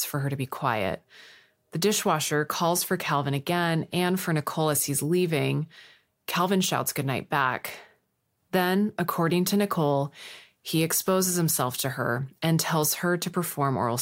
for her to be quiet. The dishwasher calls for Calvin again and for Nicole as he's leaving. Calvin shouts goodnight back. Then, according to Nicole, he exposes himself to her and tells her to perform oral